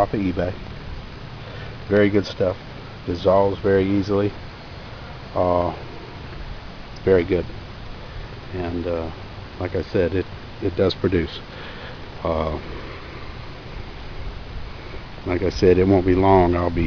off of eBay. Very good stuff. Dissolves very easily. Uh, very good. And uh, like I said, it, it does produce. Uh, like I said, it won't be long. I'll be